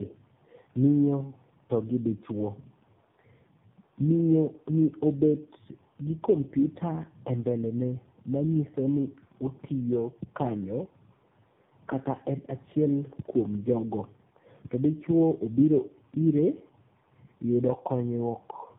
miyo to gi dichuo. Miyoni obet gi kompyuta e mbele ne manyisoni otiyo kanyo kata en achiel kuom jogo. To dichuo obiro ire yudo konyruok,